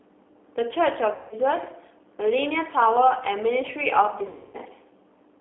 The Church of Jesus Millenia Tower and Ministry of Defence